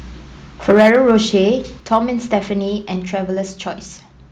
Ferrero Rocher Tom and Stephanie and Traveler's Choice